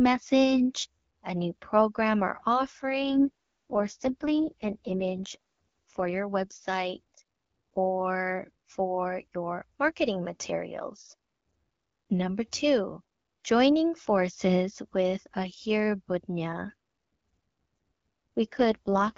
message, a new program or offering, or simply an image for your website or for your marketing materials. Number two, joining forces with Ahirbudhnya. We could block